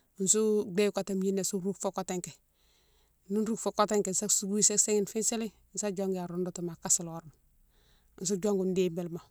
sou déye déye gnina sou rouke fo kotéké, ni rouke fo kotéké sa soubou fé sighine fisili sa diongou an roundoutouma an kasiloré, sou diongou dibilma,